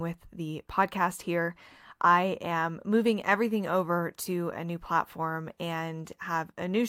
with the podcast here. I am moving everything over to a new platform and have a new